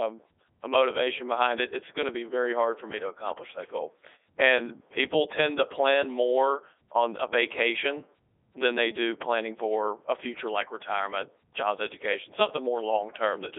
a, a motivation behind it, it's going to be very hard for me to accomplish that goal. And people tend to plan more on a vacation than they do planning for a future like retirement, child's education, something more long term than